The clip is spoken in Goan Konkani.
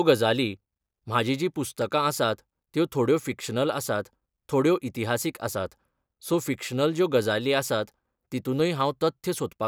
गजाली म्हाजी जी पुस्तकां आसात त्यो थोड्यो फिक्शनल आसात थोड्यो इतिहासीक आसात सो फिक्शनल ज्यो गजाली आसात तितुनूय हांव तथ्य सोदपाक